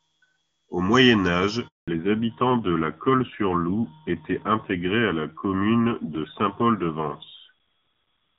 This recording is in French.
Au Moyen Âge les habitants de La-Colle-sur-Loup étaient intégrés à la commune de Saint-Paul-de-Vence.